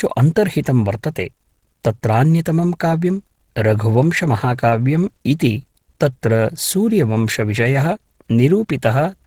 अन्तर्हितं वर्तते तत्रान्यतमं काव्यं रघुवंशमहाकाव्यं इति तत्र सूर्यवंशविषयः निरूपितः